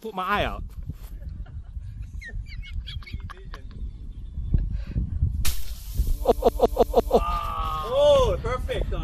put my eye out.